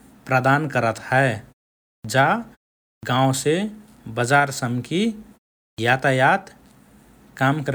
प्रदान करत हए । जा गांवसे बजारसम्कि यातायात, काम